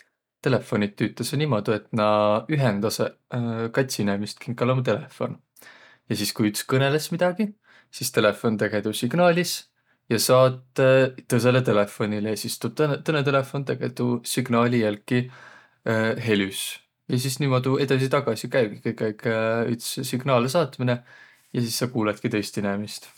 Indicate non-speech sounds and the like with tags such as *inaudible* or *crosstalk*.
Telefoniq tüütäseq niimuudu, et näq ühendäseq kats inemist, kinkal om telefon. Ja sis ku üts kõnlõs midägi, sis telefon tege tuu signaalis ja saat *hesitation* tõsõlõ telefonilõ, ja sis tu tõnõ tõnõ telefon, tege tuu signaali jälki *hesitation* helüs. Ja sis niimuudu edesi-tagasi käügi kõikaig *hesitation* üts signaalõ saatminõ ja sis saq kuulõtki tõist inemist.